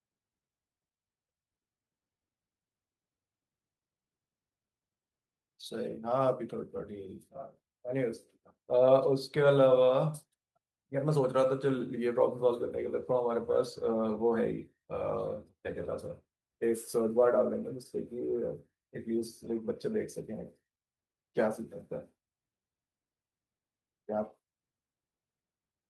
सही हाँ अभी तो थर्टी एनीवेज उसके अलावा यार मैं सोच रहा था चल ये प्रॉब्लम सॉल्व करने के लिए तो हमारे पास अ, वो है ही अ, क्या कहता है सर एक सर्च बार डाल देंगे जिससे कि एटलीस्ट बच्चे देख सकें क्या सीख सकता है क्या